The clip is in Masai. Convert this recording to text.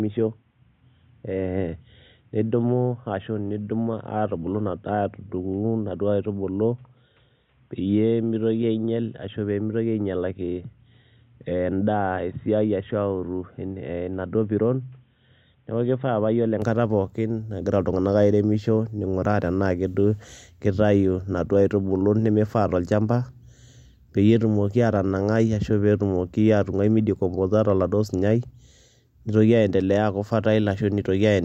airemisho ee nidumu ashu niidim aatubulu aatudung'u naduoa aitubulu peyie mitoki ainyal ashu pee mitoki ainyalaki endaa esiai ashu aaoru en enaduo piron. Neeku kifaa paa iyiolo enkata pookin nagira iltung'anak airemisho ning'uraa tenaake duo kitayu naduo aitubulu nemifaa tolchamba peyie etumoki ataanang'ai ashu peetumoki aatung'wai midecomposa tolaaduo sunyai nitoki aiendelea aaku fertile ashu nitoki